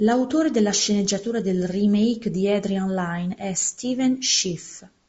L'autore della sceneggiatura del remake di Adrian Lyne è Stephen Schiff.